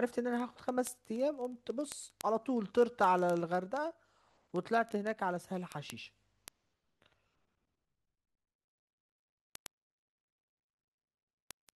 ان انا هاخد خمس ايام قمت بص على طول طرت على الغردقة وطلعت هناك على سهل حشيش